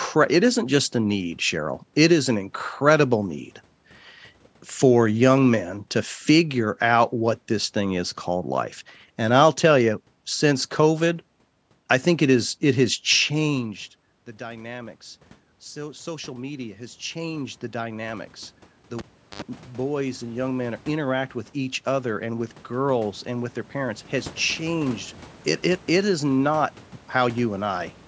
incredible. It isn't just a need, Sheryl. It is an incredible need for young men to figure out what this thing is called life. And I'll tell you, since COVID, I think it is it has changed the dynamics. So social media has changed the dynamics, the boys and young men interact with each other and with girls and with their parents has changed. It it it is not how you and I,